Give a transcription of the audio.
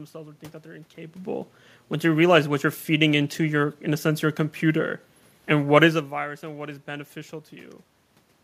themselves or think that they're incapable. Once you realize what you're feeding into your, in a sense, your computer, and what is a virus and what is beneficial to you,